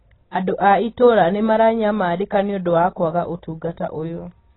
Andũ a itũũra nĩ maranyamarĩka nĩ ũndũ wa kwaga ũtungata ũyũ